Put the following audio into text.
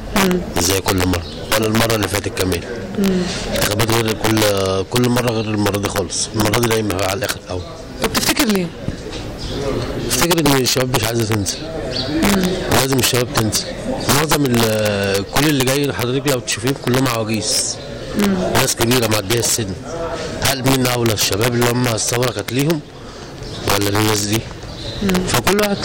مش زي كل مره ولا المره اللي فاتت كمان انتخابات غير كل كل مره غير المره دي خالص المره دي دايما على الاخر الاول طب تفتكر ليه؟ افتكر ان الشباب مش عايزه تنزل لازم الشباب تنزل معظم كل اللي جاي حضرتك لو تشوفيهم كلهم عواجيز ناس كبيره معديه السن هل من اولى الشباب اللي هم الثوره كانت ليهم ولا للناس دي؟ فكل واحد